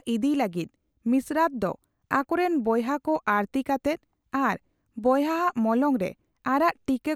ᱤᱫᱤᱭ ᱞᱟᱹᱜᱤᱫ, ᱢᱤᱥᱨᱟᱛ ᱫᱚ ᱟᱠᱚᱨᱮᱱ ᱵᱚᱭᱦᱟ ᱠᱚ ᱟᱹᱨᱛᱤ ᱠᱟᱛᱮ ᱟᱨ ᱵᱚᱭᱦᱟᱣᱟᱜ ᱢᱚᱞᱚᱝ ᱨᱮ ᱟᱨᱟᱜ ᱴᱷᱤᱠᱟᱹᱜ